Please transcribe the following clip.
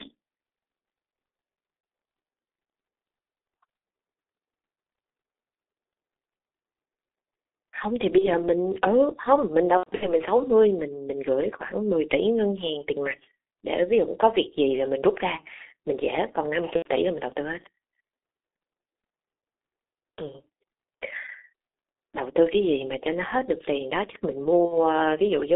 không thì bây mình ừ không mình đâu bây giờ mình 60 mình mình gửi khoảng 10 tỷ ngân hàng tiền mặt để ví dụ có việc gì là mình rút ra mình dễ còn 50 tỷ là mình đầu tư hết ừ. đầu tư cái gì mà cho nó hết được tiền đó chắc mình mua ờ, ví dụ giống